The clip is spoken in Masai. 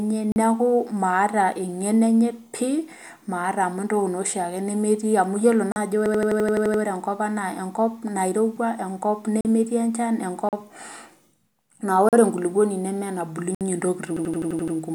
enye neeku maata engeno enye pi ,maata amu entokiaoshiake nemetii amu iyiolo ajo ore enkopang enkop nairowua, enkop nemetii enchan, enkop naa ore enkulupuoni neme enabulunye ntokiting